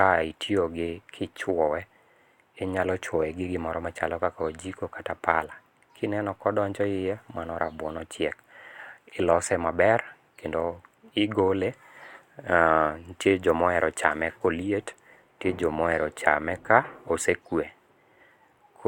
ka itiyo gi, ka ichwoye, inyalo chwoye gi gimoro machalo kaka ojiko kata pala. Kineno ka odonjo iye, mano rabuon ochiek. Ilose maber kendo igole .Nitie joma ohero chame ka oliet, nitie joma ohero chame ka osekwe.